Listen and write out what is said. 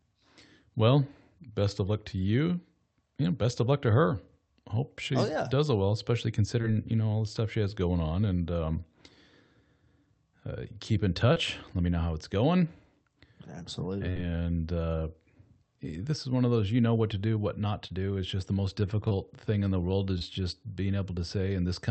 Well, best of luck to you. You know, best of luck to her. Hope she oh, yeah. does it well, especially considering you know all the stuff she has going on. And um, uh, keep in touch. Let me know how it's going. Absolutely. And uh, this is one of those you know what to do what not to do it's just the most difficult thing in the world is just being able to say and this